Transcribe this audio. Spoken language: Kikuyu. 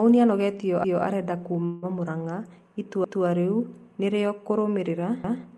nĩanogetio arenda kuma Muranga itũa rĩu nĩ rĩroyiro kũrũmĩrira